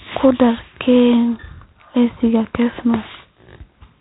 ku dar keeg liiska kirismaska